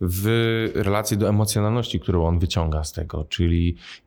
w relacji do emocjonalności, którą on wyciąga z tego. Czyli